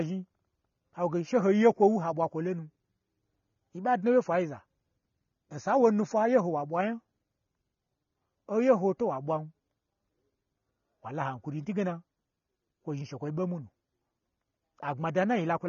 zhni, hawo ge she ho ye kwo nwu, ha ɓwa kwo lonu, yi ɓa dna wye n fwaiza, nsa nwo nufwa nye hoiwa ɓwa nya, oye ho to wa ɓwan, wa la han kuri ntwugena, kwo zhni shekwoyi ɓo mwu nu, aglam da ge yi la kwo